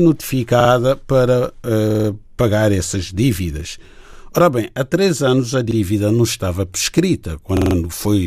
notificada para uh, pagar essas dívidas. Ora bem, há três anos a dívida não estava prescrita quando foi,